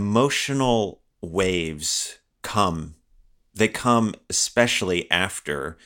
Emotional waves come. They come especially after